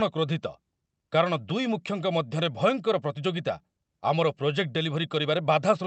କ୍ରୋଧିତ, କାରଣ ଦୁଇ ମୁଖ୍ୟଙ୍କ ମଧ୍ୟରେ ଭୟଙ୍କର ପ୍ରତିଯୋଗିତା ଆମର ପ୍ରୋଜେକ୍ଟ ଡେଲିଭରୀ କରିବାରେ ବାଧା